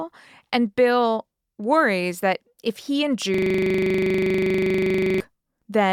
and bill worries that if he and jude